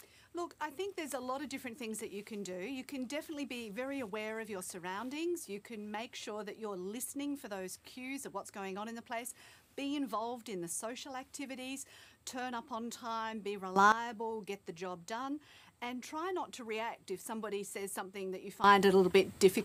Look, I think there's a lot of different things that you can do. You can definitely be very aware of your surroundings. You can make sure that you're listening for those cues of what's going on in the place. Be involved in the social activities, turn up on time, be reliable, get the job done, and try not to react if somebody says something that you find a little bit difficult